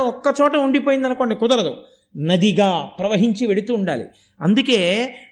ఒక్కచోట ఉండిపోయింది అనుకోండి కుదరదు నదిగా ప్రవహించి వెడుతూ ఉండాలి అందుకే